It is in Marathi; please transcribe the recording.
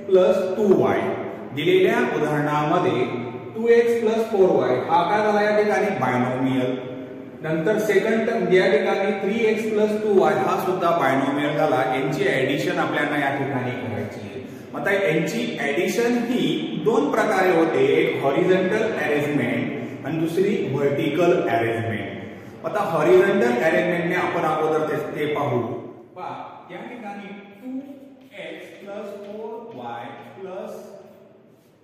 प्लस टू वाय दिलेल्या उदाहरणामध्ये two x plus four y हा काय झाला या ठिकाणी बायनोमियल नंतर सेकंड टर्म या ठिकाणी three x plus two y हा सुद्धा बायनोमियल झाला यांची ऍडिशन आपल्याला या ठिकाणी करायची आहे आता यांची ऍडिशन ही दोन प्रकारे होते एक हॉरिझेंटल अरेंजमेंट आणि दुसरी व्हर्टिकल अरेंजमेंट आता हॉरिझॉन्टल अरेंजमेंटने आपण अगोदर ते पाहू पा या ठिकाणी two x plus four y plus